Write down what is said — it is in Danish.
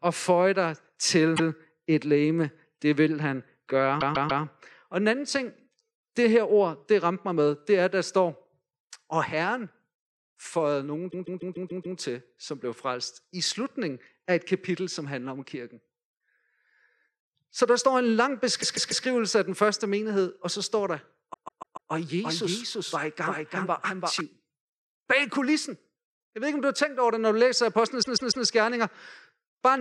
at føje dig til et læme. Det vil han gøre. Og en anden ting, det her ord, det ramte mig med, det er, der står, og Herren fået nogen til, som blev frelst i slutningen af et kapitel, som handler om kirken. Så der står en lang beskrivelse af den første menighed, og så står der, og Jesus var i gang, han var aktiv. Bag kulissen. Jeg ved ikke, om du har tænkt over det, når du læser Apostlenes Gerninger. Bare